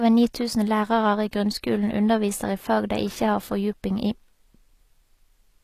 ni tusen lærarar i grunnskulen underviser i fag dei ikkje har fordjuping i.